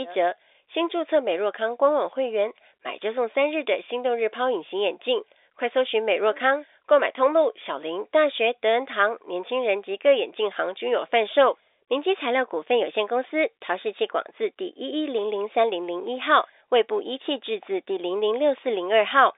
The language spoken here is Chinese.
折。新注册美若康官网会员，买就送三日的心动日抛隐形眼镜。快搜寻美若康，购买通路：小林、大学、德恩堂、年轻人及各眼镜行均有贩售。明基材料股份有限公司，陶氏器广字第一一零零三零零一号，卫部一气制字第零零六四零二号。